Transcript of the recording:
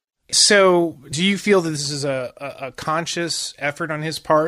So, do you feel that this is a, a, conscious effort on his part?